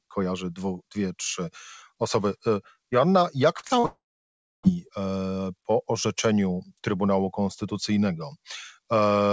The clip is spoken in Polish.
kojarzy dwu, dwie, trzy osoby. Joanna, jak w całej po orzeczeniu Trybunału Konstytucyjnego